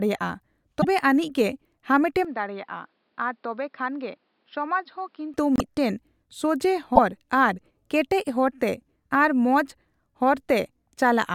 ᱫᱟᱲᱮᱭᱟᱜᱼᱟ ᱾ ᱛᱚᱵᱮ ᱟᱹᱱᱤᱡ ᱜᱮ ᱦᱟᱢᱮᱴᱮᱢ ᱫᱟᱲᱮᱭᱟᱜᱼᱟ ᱾ᱟᱨ ᱛᱚᱵᱮ ᱠᱷᱟᱱ ᱜᱮ ᱥᱚᱢᱟᱡ ᱦᱚᱸ ᱠᱤᱱᱛᱩ ᱢᱤᱫᱴᱮᱱ ᱥᱚᱡᱽᱦᱮ ᱦᱚᱨ ᱟᱨ ᱠᱮᱴᱮᱡ ᱦᱚᱨᱛᱮ, ᱟᱨ ᱢᱚᱸᱡᱽ ᱦᱚᱯᱨ ᱛᱮ ᱪᱟᱞᱟᱜᱼᱟ